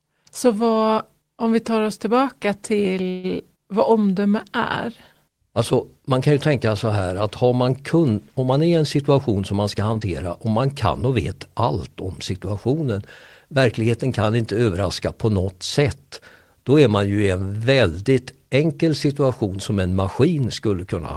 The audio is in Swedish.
Så vad, om vi tar oss tillbaka till vad omdöme är? Alltså man kan ju tänka så här att har man kun, om man är i en situation som man ska hantera och man kan och vet allt om situationen verkligheten kan inte överraska på något sätt. Då är man ju i en väldigt enkel situation som en maskin skulle kunna